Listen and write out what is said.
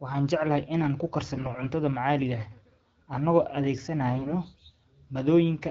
Waxaan jecelnahay inaan ku karsano cuntada maxaliga ah anagoo adeegsanayna maaddooyinka